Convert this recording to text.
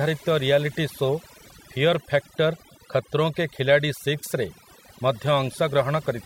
ଆଧାରିତ reality show 'fear factor Khatron Ke Khiladi ସିକ୍ସ'ରେ ମଧ୍ୟ ଅଂଶଗ୍ରହଣ